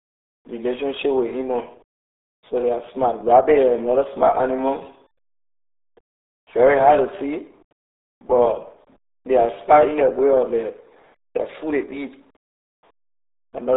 relationship with human so they are smart rabbit la another smart animal very hard to see but they are smart in the way of the ley food ley eat another